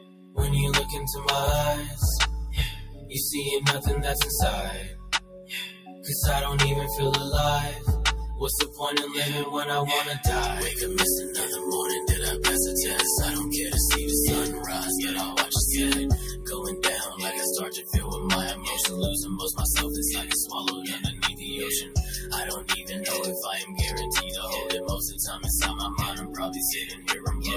seeing nothing that's inside Cause I don't even feel alive What's the point in living when I wanna die? Wake up, miss another morning, did I pass the test? I don't